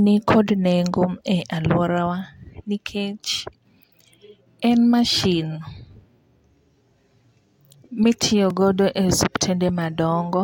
ni kod nengo e aluora wa nikech en mashin mitiyo godo e osiptende madongo